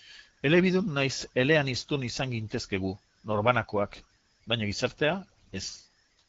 Elebidun nahiz eleaniztun izan gintezke gu, norbanakoak, baina gizartea, ez.